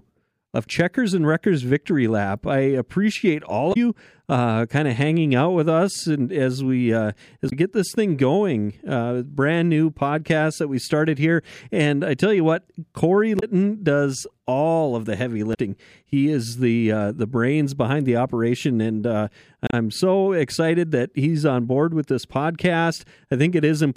of Checkers and Wreckers Victory Lap. I appreciate all you uh, kind of hanging out with us and as we uh, as get this thing going, uh, brand new podcast that we started here. And I tell you what, Corey Litton does all of the heavy lifting. He is the uh, the brains behind the operation, and uh, I'm so excited that he's on board with this podcast. I think it is